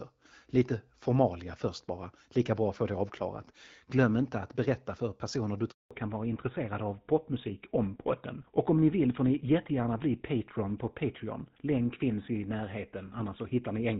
Lite formalia först bara, lika bra att få det avklarat. Glöm inte att berätta för personer du kan vara intresserade av popmusik om podden. Och om ni vill får ni jättegärna bli Patreon på Patreon. Länk finns i närheten, annars så hittar ni